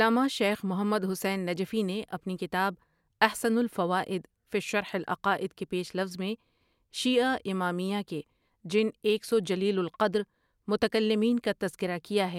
علامہ شیخ محمد حسین نجفی نے اپنی کتاب احسن الفوائد فی شرح العقائد کے پیش لفظ میں شیعہ امامیہ کے جن ایک سو جلیل القدر متکلمین کا تذکرہ کیا ہے